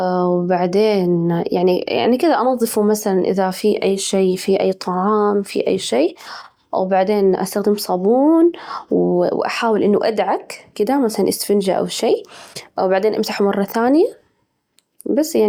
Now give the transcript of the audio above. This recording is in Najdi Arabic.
وبعدين يعني يعني كذا أنظفه مثلاً إذا في أي شي، في أي طعام، في أي شي، وبعدين أستخدم صابون و وأحاول إنه أدعك كدا مثلاً إسفنجة أو شي، و بعدين أمسحه مرة ثانية بس يعني